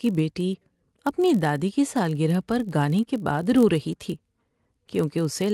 کی بیٹی اپنی دادی کی سالگرہ پر گانے کے بعد رو رہی تھی کیونکہ اسے